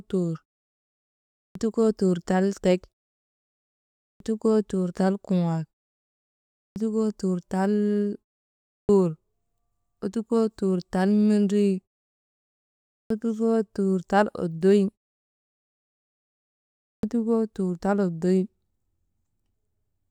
tuur tal tek, attukoo tuur tai kuŋaal, ottukoo tuur tal tuur, ottukoo tuur tal mendrii, ottukoo tuur tal oddoy, ottukoo tuur tal oddoy